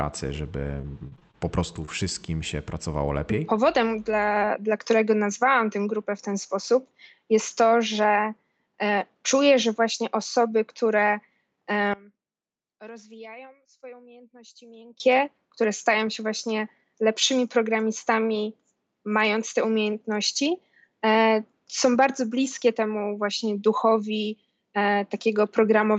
pracy, żeby po prostu wszystkim się pracowało lepiej? Powodem, dla, dla którego nazwałam tę grupę w ten sposób, jest to, że e, czuję, że właśnie osoby, które e, rozwijają swoje umiejętności miękkie, które stają się właśnie lepszymi programistami, mając te umiejętności, e, są bardzo bliskie temu właśnie duchowi e, takiego programowania